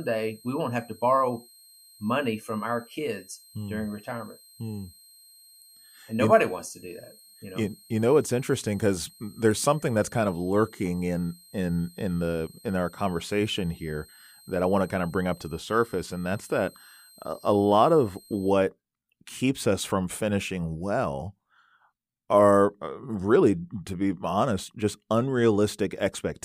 someday we won't have to borrow money from our kids mm. during retirement. Mm. And nobody wants to do that. You know, you, you know it's interesting because there's something that's kind of lurking in in in the in our conversation here that I want to kind of bring up to the surface, and that's that a lot of what keeps us from finishing well are uh, really, to be honest, just unrealistic